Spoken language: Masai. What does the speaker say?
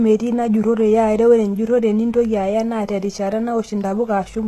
metii ina jurrore yaare, ore enjurrore nintoki Aya naa terishata naosh ntapuka ashuu